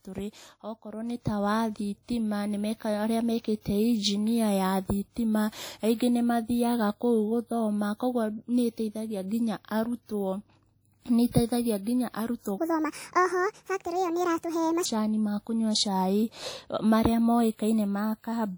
okorwo nĩ ta wa thitima nĩmekaga arĩa mekĩte injinia ya thitima, rĩngĩ nĩ mathiaga kũu gũthoma. Koguo nĩ ĩteithagia ngiya arutwo, nĩ ĩteithagia nginya arutwo gũthoma. O ho factory ĩyo nĩ ĩratũhe macani ma kũnyua cai marĩa mokaine ma